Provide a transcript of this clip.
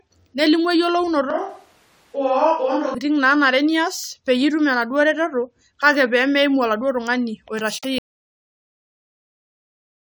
naa pooki toki kake meimu oladuoo tungani